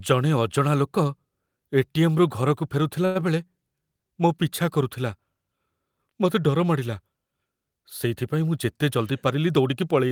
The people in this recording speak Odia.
ଜଣେ ଅଜଣା ଲୋକ ଏ.ଟି.ଏମ୍. ରୁ ଘରକୁ ଫେରୁଥିଲା ବେଳେ ମୋ' ପିଛା କରୁଥିଲା । ମତେ ଡର ମାଡ଼ିଲା, ସେଇଥିପାଇଁ ମୁଁ ଯେତେ ଜଲ୍ଦି ପାରିଲି ଦୌଡ଼ିକି ପଳେଇଆସିଲି